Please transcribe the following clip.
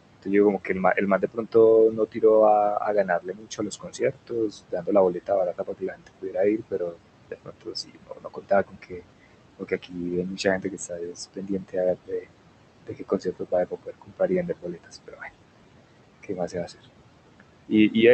Entonces yo digo como que el man, el man de pronto no tiró a, a ganarle mucho a los conciertos, dando la boleta barata para que la gente pudiera ir, pero de pronto sí, no, no contaba con que, con que aquí hay mucha gente que está es pendiente a ver de, de qué conciertos va a haber para poder comprar y vender boletas, pero bueno, ¿qué más se va a hacer? ¿Y, y,